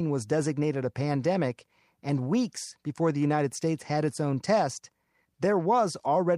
was designated a pandemic, and weeks before the United States had its own test, there was already